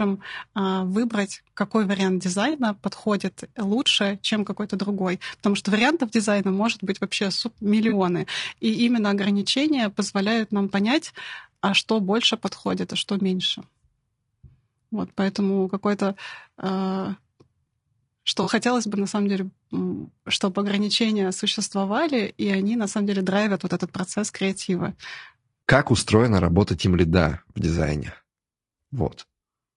а, выбрать, какой вариант дизайна подходит лучше, чем какой-то другой. Потому что вариантов дизайна может быть вообще миллионы. И именно ограничения позволяют нам понять, а что больше подходит, а что меньше. Вот, поэтому какой-то э, что хотелось бы на самом деле, чтобы ограничения существовали, и они на самом деле драйвят вот этот процесс креатива, как устроена работа Тим Lead в дизайне. Вот.